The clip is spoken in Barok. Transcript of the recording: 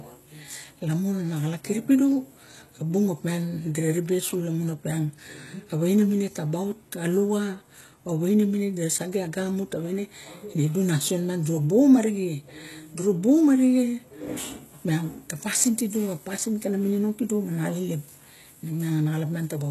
lamun ana xalap kirip pidu a bun opiang dira ribe su opiang a waine mine taba at ka luxa o waine mine taba sage gamut idu nasion dibu om arixe du bu om miang ka pasin tida xa pasin xa pasin ka mininong kidu mo na cilap miang taba